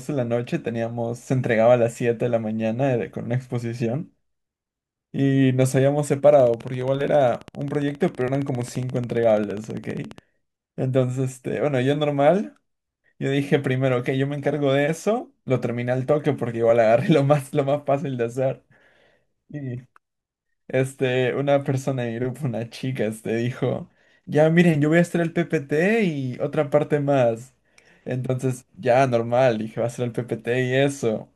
de la noche, teníamos, se entregaba a las 7 de la mañana eh, con una exposición. Y nos habíamos separado, porque igual era un proyecto, pero eran como cinco entregables, ¿ok? Entonces, este, bueno, yo normal. Yo dije primero, ok, yo me encargo de eso, lo terminé al toque porque igual agarré lo más, lo más fácil de hacer. Y este, una persona de mi grupo, una chica, este, dijo, ya miren, yo voy a hacer el PPT y otra parte más. Entonces, ya, normal, dije, va a ser el PPT y eso.